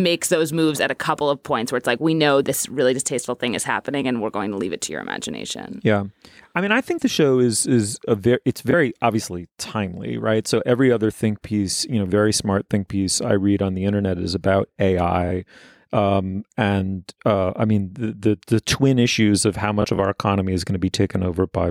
makes those moves at a couple of points where it's like, we know this really distasteful thing is happening and we're going to leave it to your imagination. Yeah. I mean, I think the show is is a very it's very obviously timely, right? So every other think piece, you know, very smart think piece I read on the internet is about AI. Um, and uh, I mean the, the the twin issues of how much of our economy is going to be taken over by